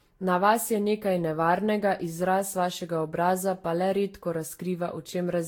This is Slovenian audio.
Na vas je nekaj nevarnega, izraz vašega obraza pa le redko razkriva, o čem